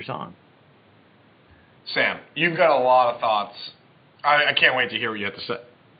song. Sam, you've got a lot of thoughts. I, I can't wait to hear what you have to say.